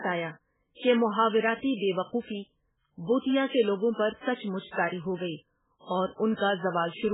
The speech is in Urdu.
آیا کہ محاوراتی بے وقوفی بوطیا کے لوگوں پر سچ مچ طاری ہو گئی اور ان کا زوال شروع